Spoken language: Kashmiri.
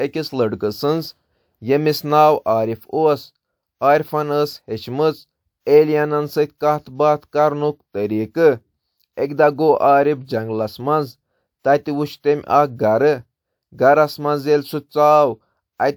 عارف ناوٕکہِ أکِس کِردارٕچ پیروی کران، یُس دٔریافت کِس أکِس غٲر متوقع سفرَس پٮ۪ٹھ شروٗع چھُ کران۔ اَکہِ دۄہ ییٚلہِ أمِس جنٛگل ژھانٛڈان چھُ، أمِس چھُ أکِس پُراسرار مکانس سۭتۍ مُقاب دٲخٕل گژھنہٕ پتہٕ چُھ سُہ انٛدر غٲر ملکی